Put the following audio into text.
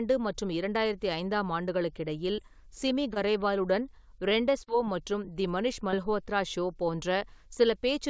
இரண்டு மற்றும் இரண்டாயிரத்தி ஐந்தாம் ஆண்டுகளுக்கு இடையில், சிமி கரேவாலுடன் ரெண்டெஸ்வோ மற்றும் தி மனிஷ் மல்ஹோத்ரா ஷோ போன்ற சில பேச்சு